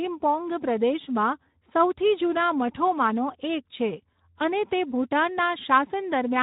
કાલિમપોંગ પ્રદેશમાં સૌથી જૂના મઠોમાંનો એક છે અને તે ભૂટાનના શાસન દરમિયાન